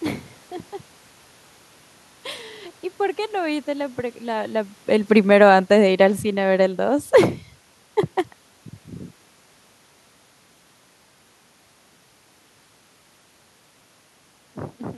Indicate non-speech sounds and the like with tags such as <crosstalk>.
<laughs> ¿Y por qué no viste la pre- la- la- el primero antes de ir al cine a ver el 2? <laughs>